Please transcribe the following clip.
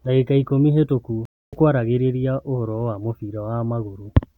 " Ndagika ikũmi hetũku tũkũaragĩrĩria ũhoro wa mũbira wa magũrũ.